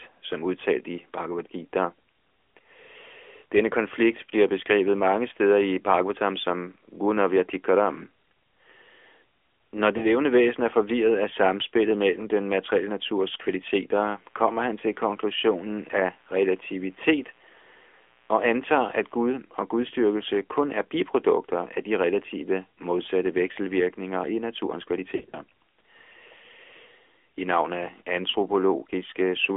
som udtalt i Bhagavad Gita. Denne konflikt bliver beskrevet mange steder i Bhagavatam som Gunavyatikaram. Når det levende væsen er forvirret af samspillet mellem den materielle naturs kvaliteter, kommer han til konklusionen af relativitet og antager, at Gud og gudstyrkelse kun er biprodukter af de relative modsatte vekselvirkninger i naturens kvaliteter i navn af antropologiske,